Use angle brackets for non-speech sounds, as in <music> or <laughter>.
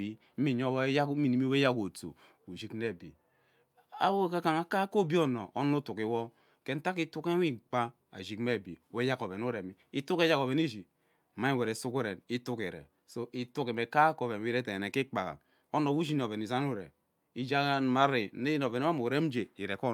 nwee <hesitation> nwe inimi wo ke eyak otuo ushig nne ebi awo gaghaha kaeke obie ono, ono itigi ke ntak itigi ewee ikpa ashig me ebi wo eyak oven ishi mme nwet sughmen itigi iree so itigi mme kaeke oven we gee ikpaha ono we ishini oven izang uree ighaa omo mma ari nneyene ovenewe anne uree gererem nge ire ke